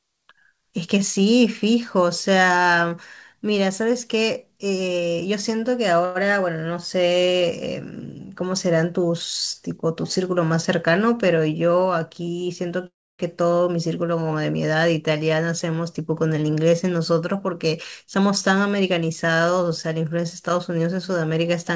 Es que sí, fijo, o sea, mira, ¿sabes qué? Eh, yo siento que ahora, bueno, no sé em, cómo serán tus, tipo, tu círculo más cercano, pero yo aquí siento que todo mi círculo como de mi edad italiana hacemos tipo con el inglés en nosotros porque estamos tan americanizados, o sea, la influencia de Estados Unidos en Sudamérica es tan